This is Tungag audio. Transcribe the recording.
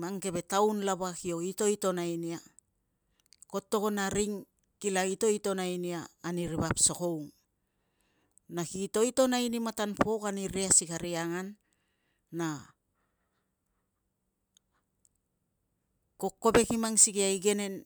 mang keve taun lava kio itoitonai nia, ko togon a ring kila itoitonai nia ani ri vap sokoung, na ki itotonai ani matan pok aniria asi kari angan na, ko kovek i man sikei a igenen